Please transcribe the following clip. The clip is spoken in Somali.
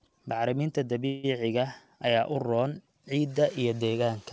Bacriminta dabiiciga ah ayaa u roon ciidda iyo deegaanka.